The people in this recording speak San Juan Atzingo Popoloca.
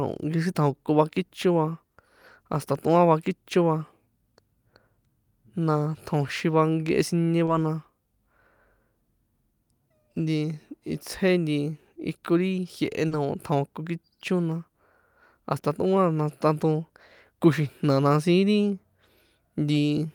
o̱ kexrí tjaoko va kicho va hasta tꞌoan va kicho va, na tjaonxin va kehe siñe va, na nti itsjé nti iko ri jie̱he̱ na o̱ tjao̱ko kicho na hasta tꞌoan, na tanto koxi̱jna na siín ri nti